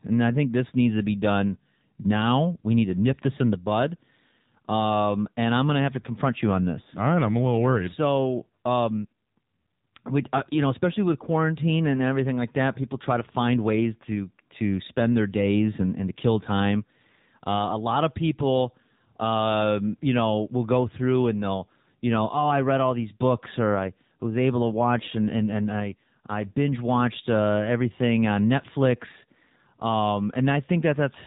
and I think this needs to be done now. We need to nip this in the bud um, and I'm gonna have to confront you on this. All right, I'm a little worried. So, um, we, uh, you know, especially with quarantine and everything like that, people try to find ways to to spend their days and, and to kill time. Uh, a lot of people, um, you know, will go through and they'll, you know, oh, I read all these books or I was able to watch and and, and I I binge watched uh, everything on Netflix, um, and I think that that's